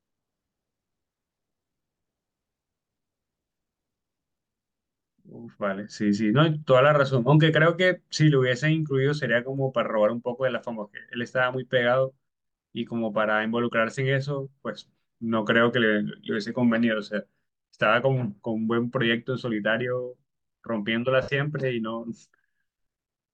Uf, vale, sí, sí, no, y toda la razón. Aunque creo que si lo hubiesen incluido sería como para robar un poco de la fama, que él estaba muy pegado y como para involucrarse en eso, pues no creo que le, le hubiese convenido. O sea, estaba con, con un buen proyecto en solitario, rompiéndola siempre y no,